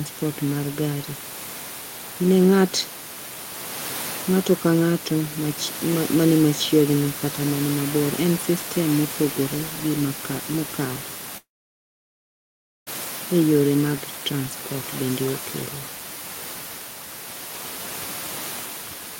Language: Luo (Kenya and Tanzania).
transport mar gari ne ng'at ng'ato ka ng'ato mani machiegni kata mani mabor en system mopogore gi mokalo e yore mag transport bende okelo